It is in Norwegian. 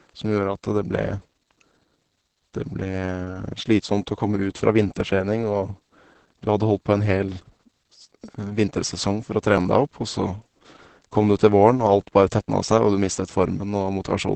Som gjorde at det ble det ble slitsomt å komme ut fra vintertrening, og du hadde holdt på en hel s vintersesong for å trene deg opp, og så kom du til våren, og alt bare tetna seg, og du mistet formen og motivasjonen.